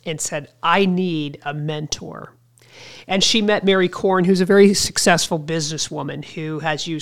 and said, I need a mentor and she met Mary Korn, who's a very successful businesswoman who has used